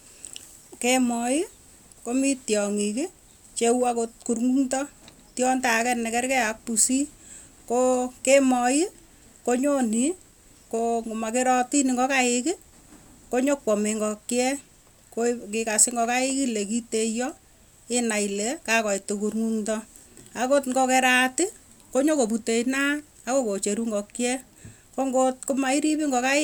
Kemoi komii tiong'ik cheuu akot kurung'to tiondo agee nekergee ak pusii koo kemoii konyonii ngomakerotin ingokaikii konyokwame ingokie ko iksas ingokik ile kiteyaa, inai ile kakoit tukurmundo. Akot ngo keratii konyokoputei inaatakoi koocheru ngokie ko ngotko mairip ngokaik